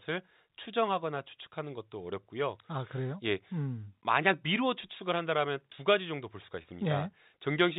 것을 추정하거나 추측하는 것도 어렵고요. 아 그래요? 예. 음. 만약 미루어 추측을 한다라면 두 가지 정도 볼 수가 있습니다. 예. 정경심